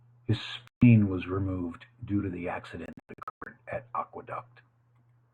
His spleen was removed due to the accident that occurred at Aqueduct.